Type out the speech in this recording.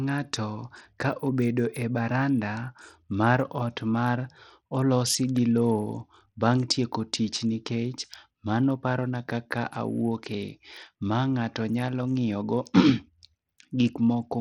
ng'ato ka obedo e baranda mar ot mar olos gi lowo, bang' tieko tich nikech mano parona kaka awuokie. Ma ng'ato nyalo ng'iyogo gik moko